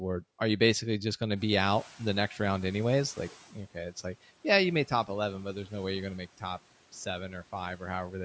Award, are you basically just going to be out the next round anyways? Like, okay, it's like, yeah, you made top 11, but there's no way you're going to make top seven or five or however they